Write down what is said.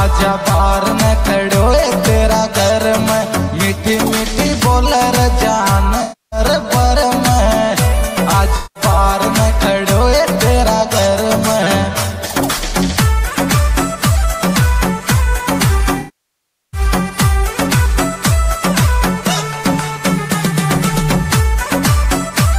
आजा बार में खड़ो तेरा घर में मीठी मीठी बोल रे जान बर बर में आजा बार